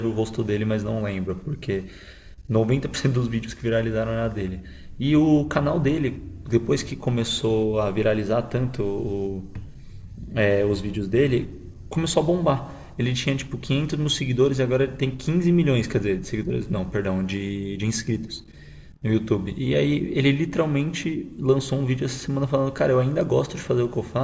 viu o rosto dele, mas não lembra, porque 90% dos vídeos que viralizaram era dele. E o canal dele, depois que começou a viralizar tanto o, é, os vídeos dele, começou a bombar. Ele tinha tipo 500 mil seguidores e agora ele tem 15 milhões, quer dizer, de seguidores, não, perdão, de, de inscritos no YouTube. E aí ele literalmente lançou um vídeo essa semana falando, cara, eu ainda gosto de fazer o que eu faço,